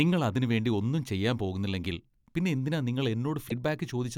നിങ്ങൾ അതിനുവേണ്ടി ഒന്നും ചെയ്യാൻ പോകുന്നില്ലെങ്കിൽ പിന്നെ എന്തിനാ നിങ്ങൾ എന്നോട് ഫീഡ്ബാക്ക് ചോദിച്ചത്?